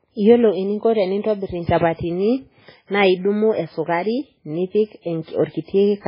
Yiolo eninko pintobir inchapatini naa idumu esukari , nipik orkiti